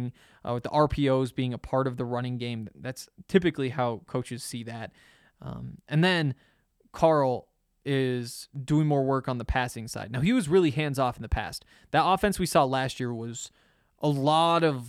uh, with the RPOs being a part of the running game. That's typically how coaches see that. Um, and then Karl is doing more work on the passing side. Now, he was really hands off in the past. That offense we saw last year was a lot of